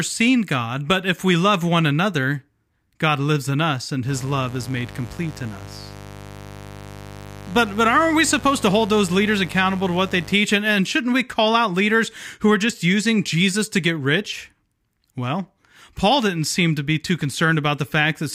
seen God, but if we love one another, God lives in us and his love is made complete in us. But but aren't we supposed to hold those leaders accountable to what they teach? And, and shouldn't we call out leaders who are just using Jesus to get rich? Well, Paul didn't seem to be too concerned about the fact that